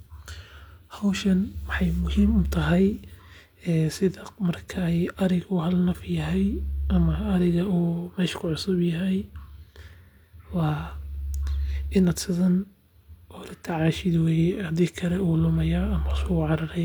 Hoshan waxay muhim utahay sidha marka ariga hal naf yahay, ama ariga mesha uku cusubyahay wa inaad sidhan ola tacashid weye hadi kale wuu lumayah mise wuca rarayah,